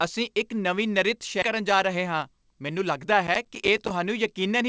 ਅਸੀਂ ਇੱਕ ਨਵੀਂ ਨਰਿਤ ਸ਼ੈਲੀ ਕਰਨ ਜਾ ਰਹੇ ਹਾਂ, ਮੈਨੂੰ ਲਗਦਾ ਹੈ ਕਿ ਇਹ ਤੁਹਾਨੂੰ ਯਕੀਨਨ